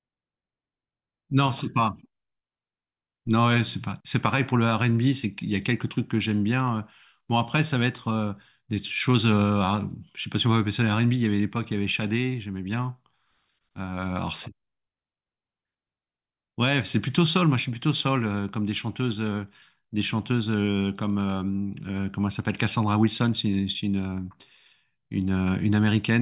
Non, c'est pas. Non, ouais, c'est pas, c'est pareil pour le R&B, c'est qu'il y a quelques trucs que j'aime bien. euh. Bon, après, ça va être euh, des choses, euh, ah, je sais pas si on va appeler ça le R&B, il y avait l'époque, il y avait Shadé, j'aimais bien. Euh, alors c'est, ouais, c'est plutôt soul, moi je suis plutôt soul, euh, comme des chanteuses, euh, des chanteuses euh, comme, euh, euh, comment elle s'appelle, Cassandra Wilson, c'est c'est une, euh, une, euh, une américaine